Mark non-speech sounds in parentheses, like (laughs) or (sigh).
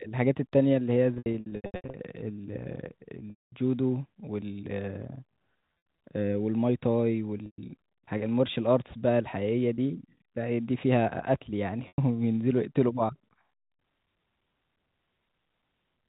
الحاجات التانية اللي هي زي ال ال الجودو وال آه، والماي تاي والحاجة المارشال ارتس بقى الحقيقية دي لا دي فيها قتل يعني (laughs) وبينزلوا يقتلوا بعض